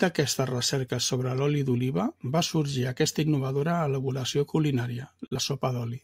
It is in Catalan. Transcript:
d'aquestes recerques sobre l'oli d'oliva, va sorgir aquesta innovadora elaboració culinària: la sopa d'oli.